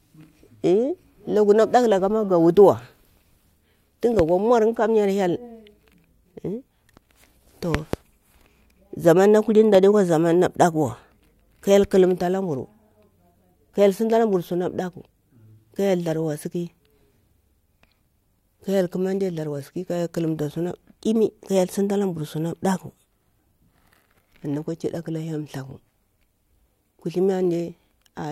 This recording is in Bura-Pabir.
eh yi laku na daklakama ga utuwa tunga kwa mur'ya kim yar hyel to, zaman na kulini mbura ɗe kwa zaman na kulini mbura ɗe kwa zaman na ɗakwae ka hyel sinta la mburu suna ɗakku ka hyel thar wasi ki ka hyel ƙakamade thar wasi ki ka hyel ƙalumta suna ɗimi kala sinta lamburu suna ɗakku mda kwa kida akala kuthi kumande